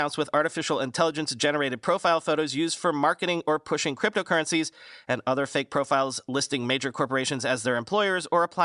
with artificial intelligence generated profile photos used for marketing or pushing cryptocurrencies and other fake profiles listing major corporations as their employers or applying